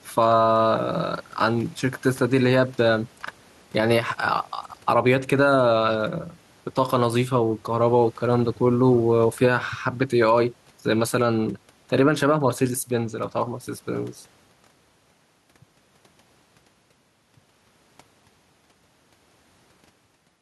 ف عن شركه تسلا دي اللي هي ب... يعني ح- عربيات كده آه، بطاقه نظيفه والكهرباء والكلام ده كله وفيها حبه اي اي زي مثلا تقريبا شبه مرسيدس بنز لو تعرف مرسيدس بنز